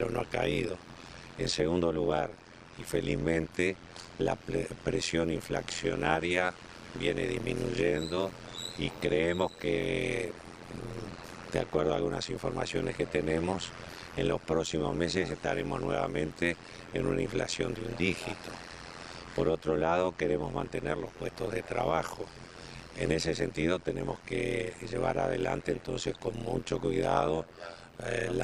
no ha caído. En segundo lugar, y felizmente, la presión inflacionaria viene disminuyendo y creemos que eh, de acuerdo a algunas informaciones que tenemos, en los próximos meses estaremos nuevamente en una inflación de un dígito. Por otro lado, queremos mantener los puestos de trabajo. En ese sentido tenemos que llevar adelante entonces con mucho cuidado eh,